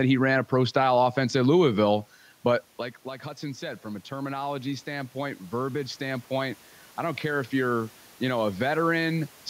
that he ran a pro style offense at Louisville, but like like Hutson said, from a terminology standpoint, verbiage standpoint, I don't care if you're you know a veteran